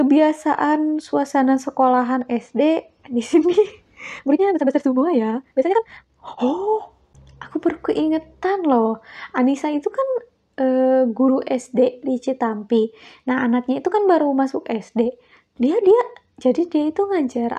kebiasaan suasana sekolahan SD di sini muridnya besar-besar semua ya. Biasanya kan, oh, aku baru keingetan loh. Anissa itu kan Eh, guru SD di Citampi. Nah, anaknya itu kan baru masuk SD. Dia dia jadi dia itu ngajar